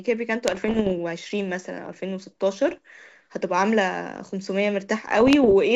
كده بيكانتو 2020 مثلا أو 2016 هتبقى عامله 500 مرتاح قوي وايه